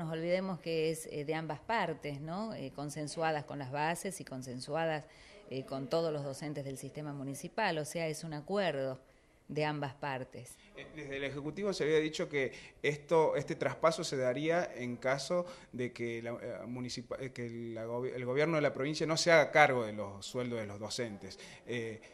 nos olvidemos que es eh, de ambas partes, ¿no? Eh, consensuadas con las bases y consensuadas eh, con todos los docentes del sistema municipal, o sea, es un acuerdo de ambas partes. Desde el Ejecutivo se había dicho que esto, este traspaso se daría en caso de que, la, municipal, que el gobierno de la provincia no se haga cargo de los sueldos de los docentes.